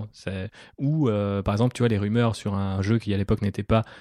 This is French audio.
ou euh, par exemple tu vois les rumeurs sur un jeu qui à l'époque n'était pas